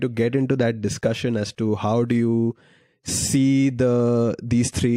to get into that discussion as to how do you see the these